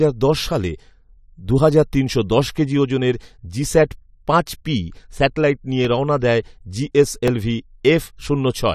দশ সালে দুহাজার তিনশো দশ কেজি ওজনের জিস্যাট পাঁচ পি স্যাটেলাইট নিয়ে রওনা দেয় জিএসএলভি এফ শূন্য ছয়